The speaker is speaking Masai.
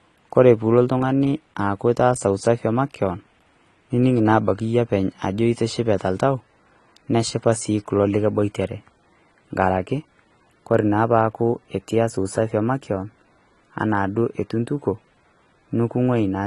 kore piilo ltungani aaku itaaza usafi emakeyon nining naa abaki yie apeny ajo itishipe te ltau neshipaa sii kulo likiboitere nkarake kore naa paaku etu ias usafi ee makeon ana duo etuu intuko nikinguai naa